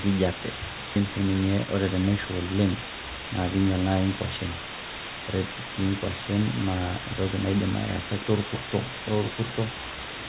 enkijape, sii ninye ore tenesha oleng' naake inyal nai nkwashen. Ore sii nkwashen naa entoki naidim aiafekta orkuto. Ore orkuto